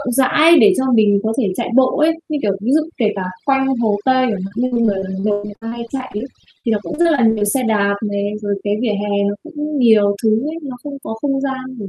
rãi để cho mình có thể chạy bộ ấy như kiểu ví dụ kể cả quanh Hồ Tây chẳng hạn như người Hà Nội người ta hay chạy ấy, thì nó cũng rất là nhiều xe đạp này rồi cái vỉa hè nó cũng nhiều thứ ấy nó không có không gian để